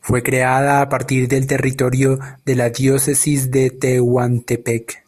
Fue creada a partir de territorio de la Diócesis de Tehuantepec.